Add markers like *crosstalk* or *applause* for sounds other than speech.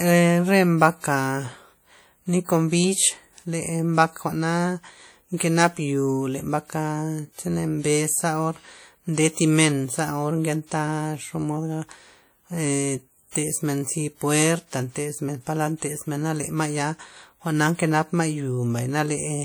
re mbaka ni kon bich, le mbak jwa'na nke nap yoo' le mbaka chole mbesa' or nde thi men za or ngenta xomoda' *hesitation* tesmen zi puerta' ntesmen palad ntesmena na le ma'ya jwa'na nke napma' yo' mbay na le